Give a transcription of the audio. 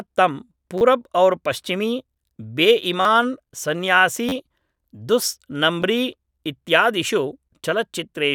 तं पुरब् और पश्चिमी बेइमान् सन्यासी दुस् नुम्ब्रि इत्यादिषु चलच्चित्रेषु